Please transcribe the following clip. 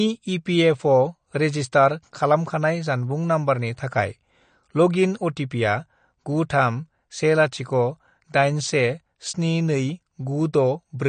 इपिएफअ'आव register खालामखानाय जानबुं नम्बरनि थाखाय लगइन अटिपिआ गु थाम से लाथिख' दाइन से स्नि नै गु द'